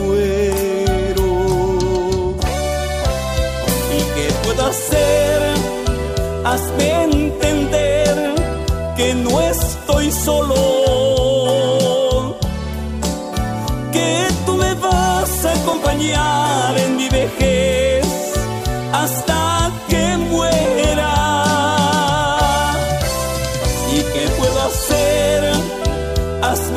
muero. ¿Y que puedo hacer? Hazme entender que no estoy solo. vas a acompañar en mi vejez hasta que muera. ¿Y que puedo hacer? Hazme